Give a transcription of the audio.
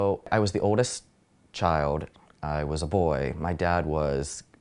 I was the oldest child. I was a boy. My dad was,